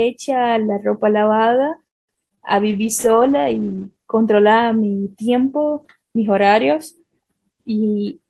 hecha, la ropa lavada, a vivir sola y controlar mi tiempo, mis horarios. Y